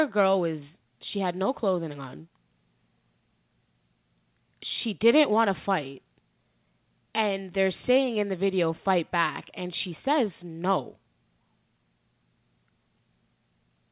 girl was she had no clothing on. She didn't want to fight. And they're saying in the video, fight back. And she says no.